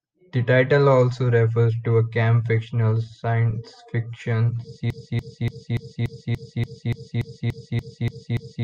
The title also refers to a camp fictional science fiction series